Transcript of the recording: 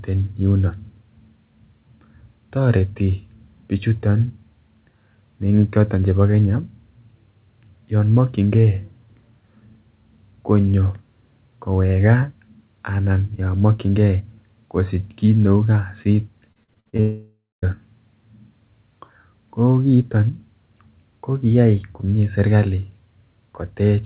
yundon. Toreti bichuton mengik choton chebo Kenya yon mokyingee konyo kowek gaa anan yon mokyingee kosich kit ne uu kazit ko kiiton ko kiyay komie serkali kotech